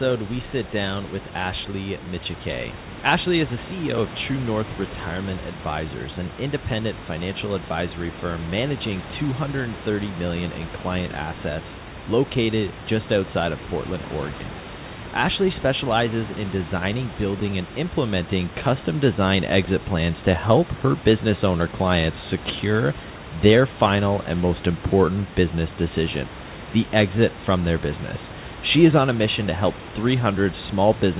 we sit down with Ashley Micciche. Ashley is the CEO of True North Retirement Advisors, an independent financial advisory firm managing 230 million in client assets located just outside of Portland, Oregon. Ashley specializes in designing, building, and implementing custom design exit plans to help her business owner clients secure their final and most important business decision the exit from their business. She is on a mission to help 300 small business